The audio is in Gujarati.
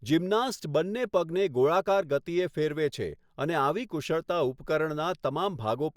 જિમ્નાસ્ટ બંને પગને ગોળાકાર ગતિએ ફેરવે છે અને આવી કુશળતા ઉપકરણના તમામ ભાગો